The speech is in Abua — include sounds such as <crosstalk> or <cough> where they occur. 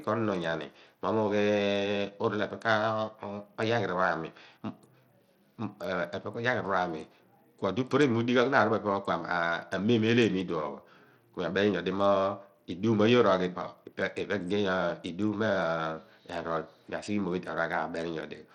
ko noon onyaani mo miu rool epe ke yaghiri pho a mi <hesitation> uodi upuru imi mo udighi ika ku aa meem mo eeleey bo iduon pho ku mi abeni nyo di mo edumo yoor oghibo iduon kidi edum mo e rool kumi asighe oomo pho idi aruaghaap abeninyodi